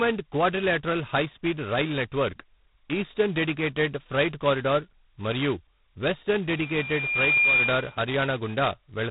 diamond quadrilateral high speed rail network, eastern dedicated freight corridor మరియు western dedicated freight corridor Haryana గుండా